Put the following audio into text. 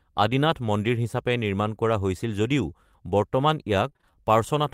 আদিনাথ মন্দিৰ হিচাপে নিৰ্মাণ কৰা হৈছিল যদিও বৰ্তমান ইয়াক পাৰ্শ্বনাথৰ